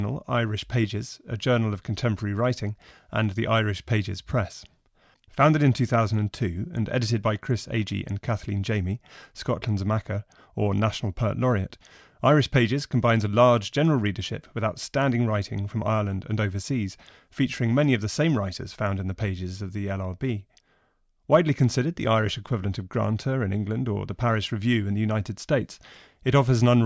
Irish Pages, a journal of contemporary writing, and the Irish Pages Press. Founded in 2002 and edited by Chris Agee and Kathleen Jamie, Scotland's Makar, or National Poet Laureate, Irish Pages combines a large general readership with outstanding writing from Ireland and overseas, featuring many of the same writers found in the pages of the LRB. Widely considered the Irish equivalent of Granta in England or the Paris Review in the United States, it offers an